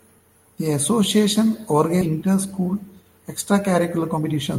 The association organises inter-school extracurricular competitions.